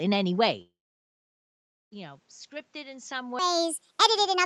in any way. you know, scripted in some ways, edited in